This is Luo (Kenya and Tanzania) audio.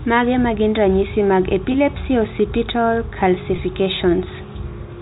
Mage magin ranyisi mag Epilepsy occipital calcifications?